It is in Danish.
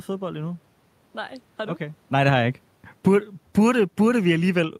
fodbold endnu? Nej, har du? Okay, nej det har jeg ikke burde, burde, burde vi alligevel